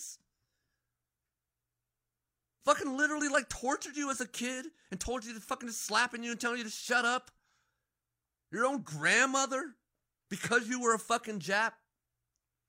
Fucking literally, like, tortured you as a kid and told you to fucking just slapping you and telling you to shut up? Your own grandmother? Because you were a fucking Jap?